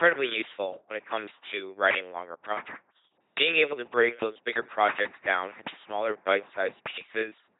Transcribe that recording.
incredibly useful when it comes to writing longer projects. Being able to break those bigger projects down into smaller bite sized pieces